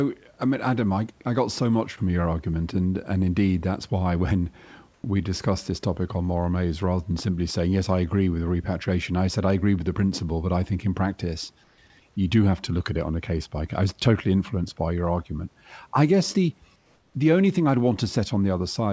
I mean, Adam, I, I got so much from your argument, and, and indeed, that's why when we discussed this topic on Moral Maze, rather than simply saying, Yes, I agree with repatriation, I said, I agree with the principle, but I think in practice, you do have to look at it on a case by case. I was totally influenced by your argument. I guess the the only thing I'd want to set on the other side